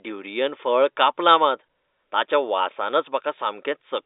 durian फळ कापलां मात, ताच्या वासानच म्हाका सामकें